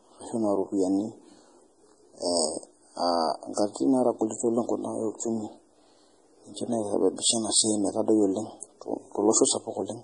ashu anaa ropiyiani aa nkatitin naatogolito uchumi ninche naeutua iropishana esiaai metadoi oleng te olosho sapuk